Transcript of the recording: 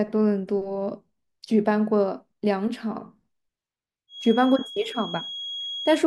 多伦多举办过两场，举办过几场吧。但是